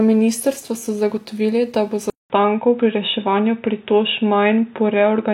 ministrstvu so zagotovili, da bo zaostankov pri reševanju pritožb manj po